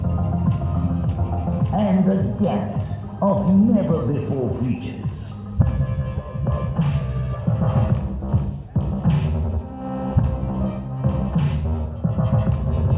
And a gamut of never before features.